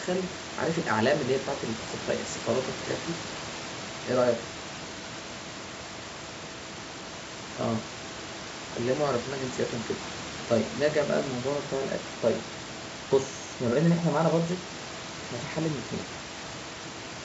المدخل عارف الأعلام اللي هي بتاعت السفا- السفارات والحاجات دي ايه رأيك اه كلموا واعرف لنا جنسياتهم كده طيب نرجع بقى لموضوعنا بتاع الأكل طيب بص ما ان احنا معانا بادجت احنا في حل من اتنين